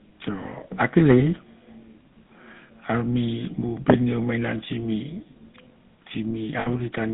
so akelei ar mi bu benengeu mene simi simi avret an